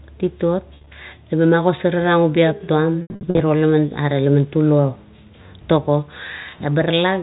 titot eba gagosara ubiap tuam miro, are laman tulo tago. Eba rala